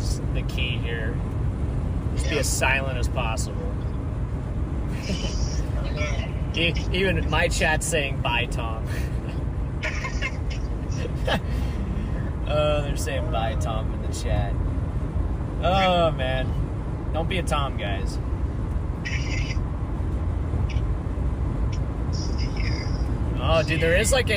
is the key here. Just yeah. be as silent as possible. Even my chat's saying bye, Tom. oh, they're saying bye, Tom, in the chat. Oh, man. Don't be a Tom, guys. Oh, dude, there is like